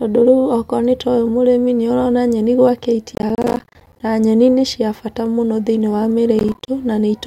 Tondũ rĩu okorwo nĩ ta ũyũ mũrĩmi nĩ ũrona nyeni gwake itiagaga. Na nyeni nĩ cia bata mũno thĩiniĩ wa mĩĩrĩ itũ, na nĩ